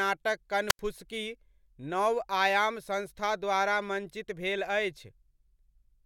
नाटक कनफुसकी नवआयाम संस्था द्वारा मञ्चित भेल अछि।